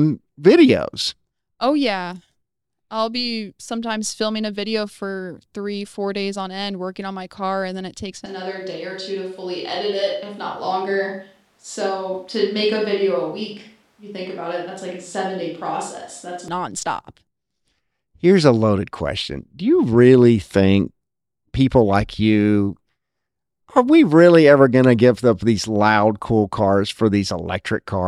videos. Oh yeah, I'll be sometimes filming a video for three, four days on end, working on my car, and then it takes another day or two to fully edit it, if not longer. So to make a video a week, if you think about it, that's like a seven day process. That's nonstop. Here's a loaded question. Do you really think people like you are we really ever going to give up these loud, cool cars for these electric cars?